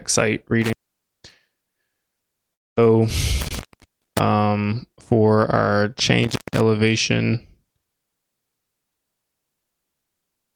sight reading. So um, for our change elevation,